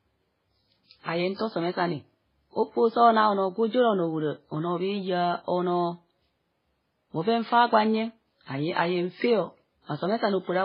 aye nto osomesane okpoho soo na onoo bhoven faa gwa nyeng ayeng faa bha somesane opoo ra